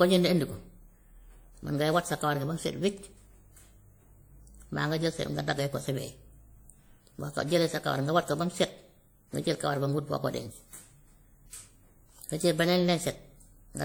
ko jëndee andi ko, mën ngay wat sa kawar gi ba mu set wecc mbaa nga jël seet nga daggee ko sa we, boo ko jëlee sa kawar nga wat ko ba mu set, nga jël kawar ga nga wut foo ko denc. Nga jël beneen lañset nga